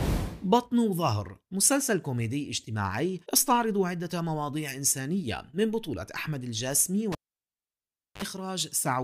بطن وظهر مسلسل كوميدي اجتماعي يستعرض عدة مواضيع إنسانية من بطولة أحمد الجاسمي إخراج سعود